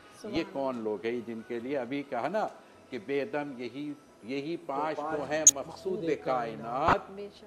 ये कौन लोग है जिनके लिए अभी कहा ना कि बेदम यही यही पांच तो हैं मकसूद कायनात